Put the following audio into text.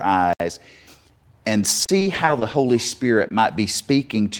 eyes and see how the Holy Spirit might be speaking to